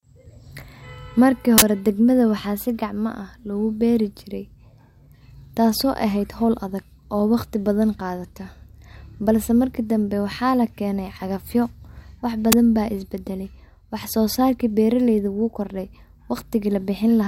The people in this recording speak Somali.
Markii hore deegmada waxa si gacma ah loogu beeri jiray taaso eheyd howl adag oo waqti badan qaadate balse markii dambe waxa lakeene cagafyo wax badan ba isbadale, wax soo sarki beeraladu wuu kordhe, waqtigi labixin